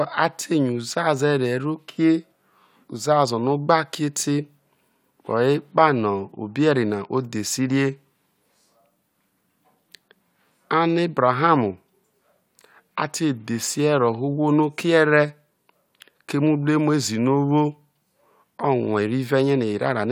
a te̱ yo uzuazo̱ ere rokie̱, uzuazo no̱ o gba kiete woho epano obe eri na odhese rie ano̱ abraham a tedhese sie wohu ohwo no̱ o ki ere keme uruemu ezi no̱ o wu orue eriue rie erara no